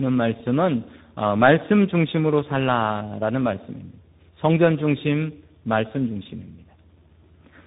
말씀은 어, 말씀 중심으로 살라라는 말씀입니다. 성전 중심, 말씀 중심입니다.